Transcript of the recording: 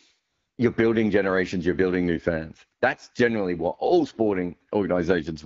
You're building generations, you're building new fans. That's generally what all sporting organizations